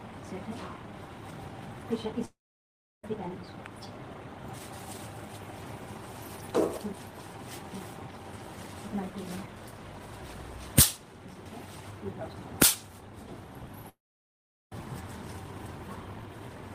set है इसकी साथ ही पहने इसको